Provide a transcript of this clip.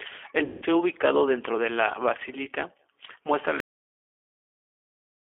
El museo ubicado dentro de la basílica, muestra la